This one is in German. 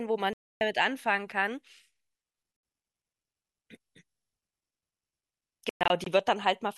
wo man mehr mit anfangen kann. Genau, die wird dann halt mal